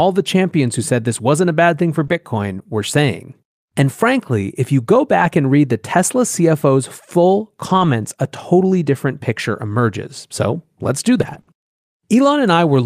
all the champions who said this wasn't a bad thing for Bitcoin were saying. And frankly, if you go back and read the Tesla CFO's full comments, a totally different picture emerges. So let's do that. Elon and I were